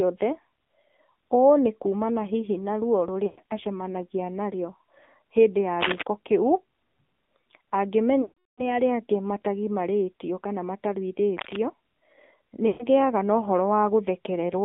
ciothe, ũũ nĩkumana hihi na ruo rũrĩa acemanagia naruo hĩndĩ ya gĩko kĩu, angĩmenyeka arĩa angĩ matagimarĩtio kana mataruithĩtio, nĩagĩaga na ũhoro wa gũthekererwo,